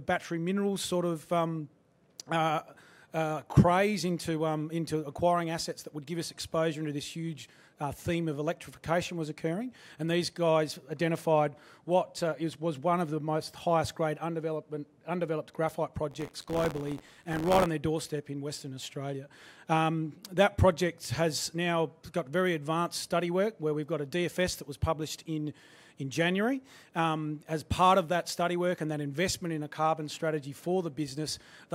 battery minerals sort of um, uh, uh, craze into um, into acquiring assets that would give us exposure into this huge uh, theme of electrification was occurring, and these guys identified what uh, is, was one of the most highest grade undeveloped, undeveloped graphite projects globally and right on their doorstep in Western Australia. Um, that project has now got very advanced study work where we've got a DFS that was published in in January. Um, as part of that study work and that investment in a carbon strategy for the business, they